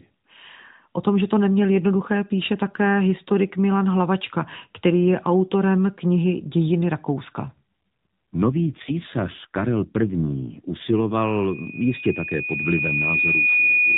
O tom, že to neměl jednoduché, píše také historik Milan Hlavačka, který je autorem knihy Dějiny Rakouska. Nový císař Karel I. usiloval, jistě také pod vlivem názorů své